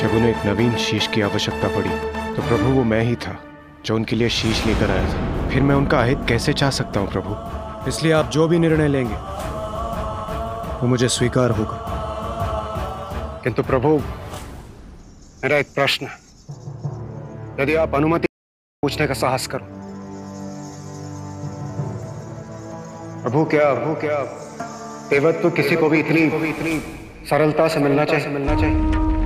जब उन्हें एक नवीन शीश की आवश्यकता पड़ी तो प्रभु वो मैं ही था जो उनके लिए शीश लेकर आया था फिर मैं उनका अहित कैसे चाह सकता हूं प्रभु इसलिए आप जो भी निर्णय लेंगे वो मुझे स्वीकार होगा किंतु प्रभु मेरा एक प्रश्न है यदि आप अनुमति पूछने का साहस करूं प्रभु क्या प्रभु क्या देवत्व तो किसी को भी इतनी को भी इतनी सरलता से मिलना चाहिए मिलना चाहिए